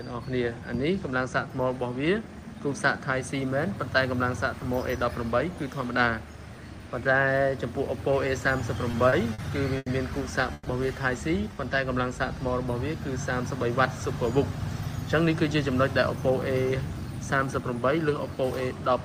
កនរគ្នាអានេះកម្លាំងសាកថ្មរបស់វាគូសាក Thai Cement ប៉ុន្តែកម្លាំងសាកថ្ម A18 គឺធម្មតាប៉ុន្តែចំពោះ Oppo A38 គឺវាមានគូសាករបស់វា Type C ប៉ុន្តែកម្លាំងសាកថ្មរបស់វាគឺ 33W SuperVOOC អញ្ចឹងនេះគឺជាចំណុចដែល Oppo A38 លើស Oppo A18